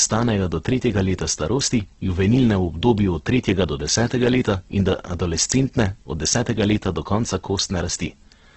nastanejo do tretjega leta starosti, juvenilne v obdobju od tretjega do desetega leta in adolescentne od desetega leta do konca kostne rasti.